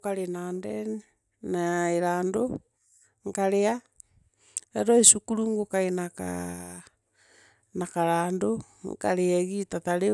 ngakari. ngokari na ndeni. na irandu. nkarea. kethira cukuru ngukari na kaa na karandu. nkoirea igita ta riu